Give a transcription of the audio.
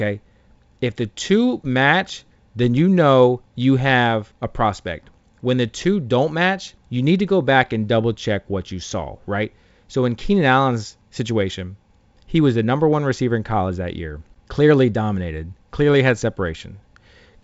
Okay? If the two match, then you know you have a prospect. When the two don't match, you need to go back and double check what you saw, right? So in Keenan Allen's situation, he was the number one receiver in college that year, clearly dominated, clearly had separation.